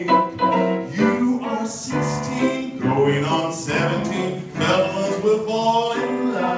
brink. You are 16, going on 17, fellas will fall in